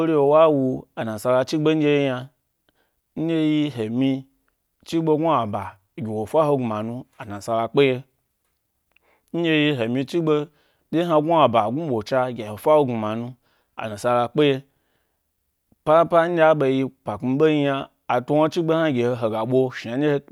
ɓore wa wu a nansala chigbe nɗye yi yna, nɗye yi he mi chi gbe gnu aba wo fa he gnuma nu, anansala kpe ye, ndye yi he mi chigbe ɗye hna gnu aba gnuɓo da gye e fa he gnuma nu anansala kpe ye. Papa nɗye a ɓe yi ‘pa kpmi ɓe m yna la to wna chigbe hna gi he he go ɓo shna ndye